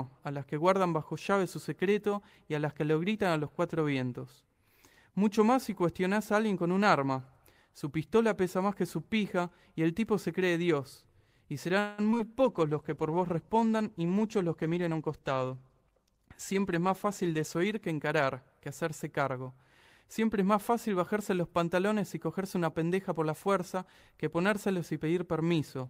a las que guardan bajo llave su secreto y a las que lo gritan a los cuatro vientos. Mucho más si cuestionás a alguien con un arma. Su pistola pesa más que su pija y el tipo se cree Dios. Y serán muy pocos los que por vos respondan y muchos los que miren a un costado. Siempre es más fácil desoír que encarar que hacerse cargo. Siempre es más fácil bajarse los pantalones y cogerse una pendeja por la fuerza que ponérselos y pedir permiso.